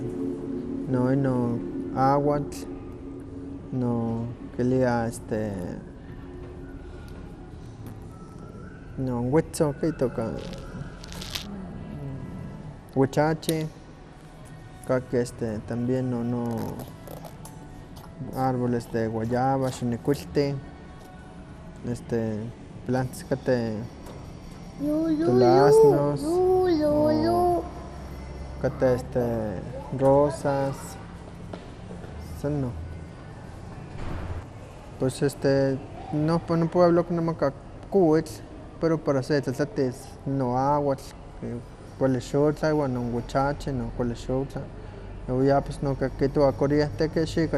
noinonawatl, no kiliah este non witzoh keh itooka witzache, kahki tambien nono arboles de wayaba, xinekuiltih, plantas kateh, tulaznos, o kateh este rosas, san inon. Pus este nohpa nopueblo kinemakah no kowitl pero para se tlatlatis, inon awatl kuali xotla iwa inon witzacheh no kuali xotla, wan no ya no pues kihtowah corriente